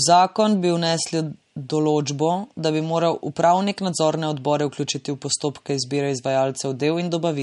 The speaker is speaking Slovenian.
zakon bi vnesli določbo, da bi moral upravnik nadzorne odbore vključiti v postopke izbire izvajalcev del in